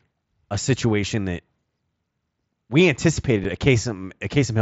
a situation that we anticipated a Taysom um, a Taysom Hill